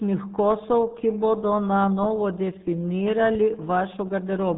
kosov, ki bodo na novo definirali vašo garderobo.